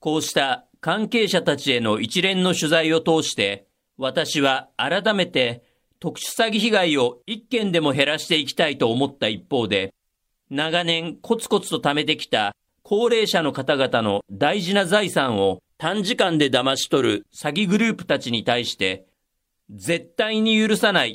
こうした関係者たちへの一連の取材を通して、私は改めて特殊詐欺被害を一件でも減らしていきたいと思った一方で、長年コツコツと貯めてきた高齢者の方々の大事な財産を短時間で騙し取る詐欺グループたちに対して、絶対に許さない